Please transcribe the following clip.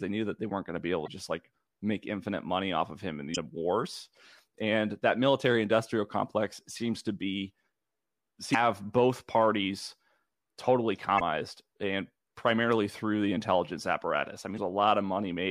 they knew that they weren't going to be able just like make infinite money off of him in these random wars. And that military industrial complex seems to be seems have both parties totally compromised and primarily through the intelligence apparatus. I mean, was a lot of money made